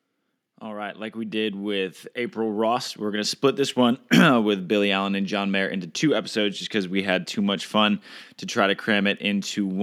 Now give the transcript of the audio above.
All right, like we did with April Ross, we're going to split this one with Billy Allen and John Mayer into two episodes just because we had too much fun to try to cram it into